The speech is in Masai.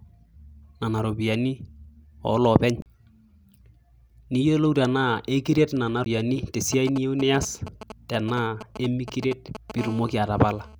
nena ropiyiani oloopeny . Niyiolou tenaa ekiret nena ropiyiani te siai niyieu nias tenaa emikiret pitumoki atapala.